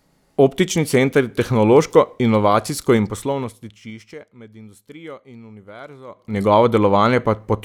Optični center je tehnološko, inovacijsko in poslovno stičišče med industrijo in univerzo, njegovo delovanje pa